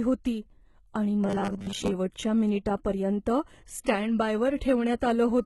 होती आणि मला अगदी शेवटच्या मिनिटापर्यंत स्टँडबायवर ठेवण्यात आलं